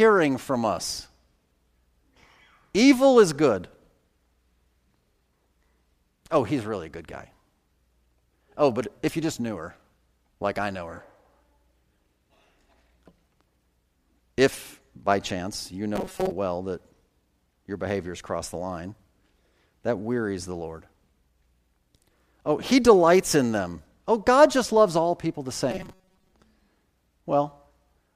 hearing from us, evil is good. Oh, he's really a good guy. Oh, but if you just knew her, like I know her. if by chance you know full well that your behaviors cross the line, that wearies the Lord. Oh, he delights in them. Oh, God just loves all people the same. Well,